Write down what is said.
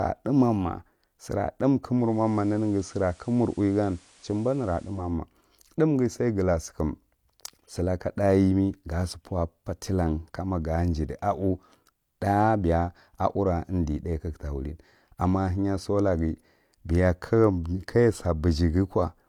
uthimman ma sira thum ka mur mon ma neneghi sira ka mus uwi gan ehumɓa nera nthuman ma nthumghi sai nghula sugum sulaka tha yimi ga fuw wako ratilan, ga jiddi a uh thaa biya a utr ar indi tha kagata ehali amima aheya solaɓir beya kaja sa bege ghukwa